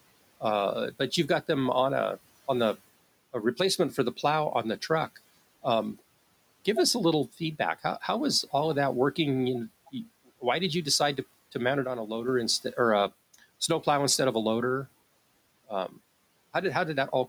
uh, but you've got them on a on the a replacement for the plow on the truck. Um, give us a little feedback. How how was all of that working? why did you decide to to mount it on a loader instead or a snowplow instead of a loader? Um, how did how did that all